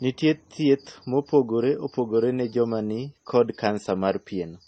Nitie thieth mopore opogore ne joma ni kod Kansa mar pien.